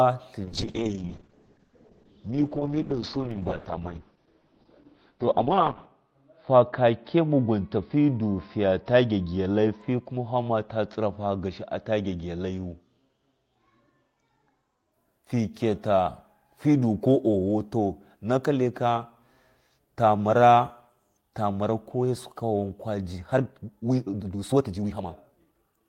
tlinji agi mika kuma miɗinsdu mi baa tamai to amma faka kiga mugunta fidu figata gyagyiga cai fikuma famata tsihu gashi ata gyagyi laiyu fi kiyata fiduk oo. ho to naka laika tamara caurse ka wankwa hardu siwa tiji wɨha ma